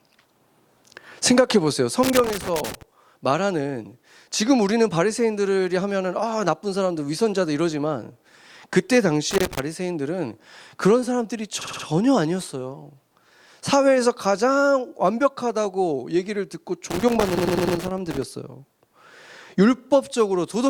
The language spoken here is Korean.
생각해 보세요. 성경에서 말하는 지금 우리는 바리새인들이 하면은 아 나쁜 사람들 위선자들 이러지만 그때 당시에 바리새인들은 그런 사람들이 전혀 아니었어요. 사회에서 가장 완벽하다고 얘기를 듣고 존경받는 사람들이었어요. 율법적으로